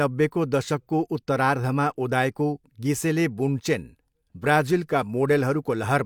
नब्बेको दशकको उत्तरार्धमा उदाएको गिसेले बुन्डचेन ब्राजिलका मोडेलहरूको लहरमा